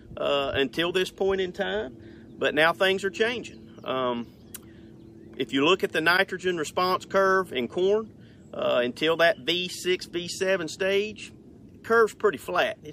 uh, until this point in time. But now things are changing. Um, if you look at the nitrogen response curve in corn, uh, until that V6, V7 stage, curve's pretty flat.